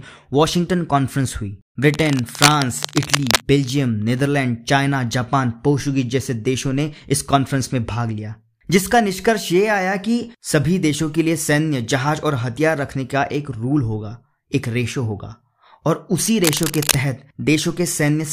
Washington conference हुई Britain France Italy Belgium Netherlands China Japan Portuguese जैसे देशों ने इस कॉन्फ्रेंस में भाग लिया जिसका निष्कर्ष ये आया कि सभी देशों के लिए सैन्य जहाज और हथियार रखने का एक रूल होगा एक रेशो होगा और उसी रेशो के तहत देशों के सैन्य